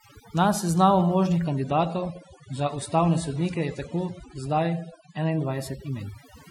Na seznamu možnih kandidatov za ustavne sodnike je tako zdaj enaindvajset imen.